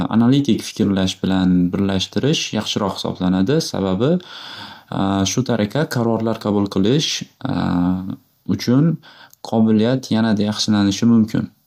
analitik fikrlash bilan birlashtirish yaxshiroq hisoblanadi, sababi shu tariqa qarorlar qabul qilish uchun qobiliyat yanada yaxshilanishi mumkin.